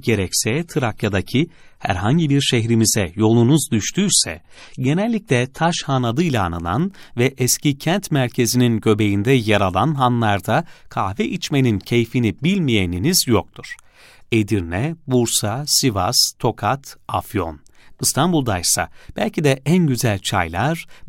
gerekse Trakya'daki herhangi bir şehrimize yolunuz düştüyse, genellikle Taş Han adıyla anılan ve eski kent merkezinin göbeğinde yer alan hanlarda kahve içmenin keyfini bilmeyeniniz yoktur. Edirne, Bursa, Sivas, Tokat, Afyon. İstanbul'daysa belki de en güzel çaylar